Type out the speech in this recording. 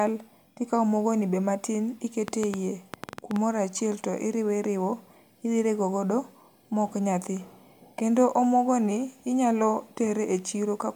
Tikawo omuogo ni be matin tikete iye kumorachiel tiriwo iriwo, idhi rego godo mok nyathi. Kendo omuogo ni inyalo tere e chiro kako